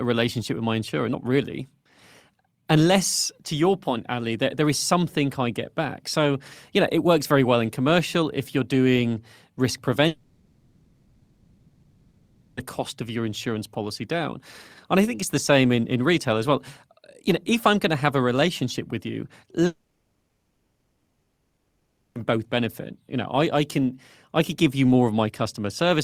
a relationship with my insurer? Not really. Unless, to your point, Ali, there, there is something I get back. So, you know, it works very well in commercial if you're doing risk prevention, cost of your insurance policy down. And I think it's the same in, in retail as well. You know, if I'm going to have a relationship with you, let's can both benefit you know I, I can i could give you more of my customer service